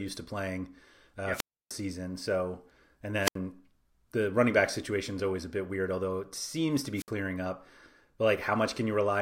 used to playing uh, yeah. season. So, and then the running back situation is always a bit weird, although it seems to be clearing up. But like, how much can you rely